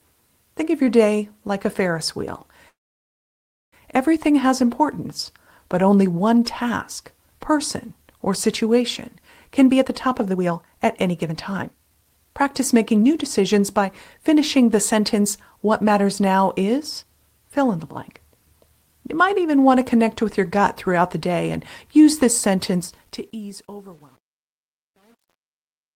Think of your day like a Ferris wheel. Everything has importance, but only one task, person, or situation can be at the top of the wheel at any given time practice making new decisions by finishing the sentence, What matters now is? fill in the blank. You might even want to connect with your gut throughout the day and use this sentence to ease overwhelm. For instance,